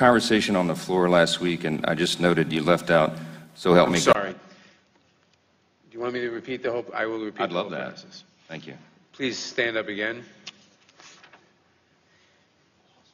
conversation on the floor last week, and I just noted you left out, so help me God. Sorry. Do you want me to repeat the whole, I will repeat I'd the whole love that. process. Thank you. Please stand up again.